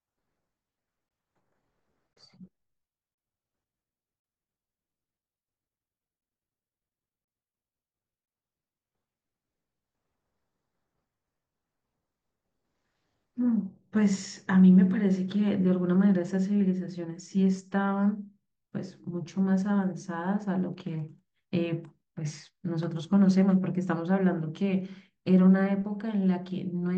mm, pues a mí me parece que de alguna manera esas civilizaciones sí estaban pues mucho más avanzadas a lo que eh, pues nosotros conocemos, porque estamos hablando que era una época en la que no